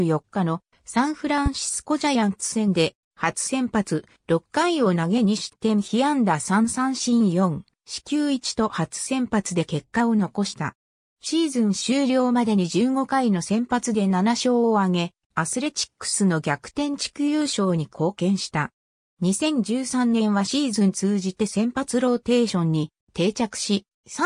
日のサンフランシスコジャイアンツ戦で初先発6回を投げに失点被安打3三振4、四球1と初先発で結果を残した。シーズン終了までに15回の先発で7勝を挙げ、アスレチックスの逆転地区優勝に貢献した。2013年はシーズン通じて先発ローテーションに定着し、